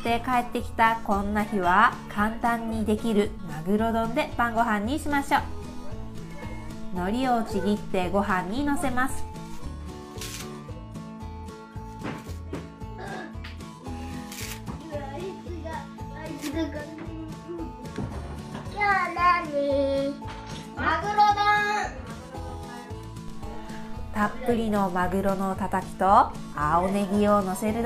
て帰ってきたこんな日は簡単にできるマグロ丼で晩ご飯にしましょう海苔をちぎってご飯にのせますのマグロのたたきと青ネギをのせる